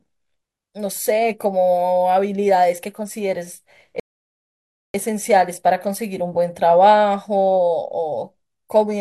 no sé, como habilidades que consideres esenciales para conseguir un buen trabajo o cómo